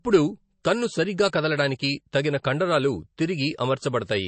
అప్పుడు కన్ను సరిగ్గా కదలడానికి తగిన కండరాలు తిరిగి అమర్చబడతాయి.